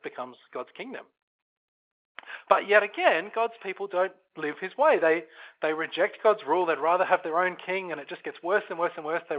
becomes God's kingdom. But yet again, God's people don't live his way. They, they reject God's rule. They'd rather have their own king, and it just gets worse and worse and worse. They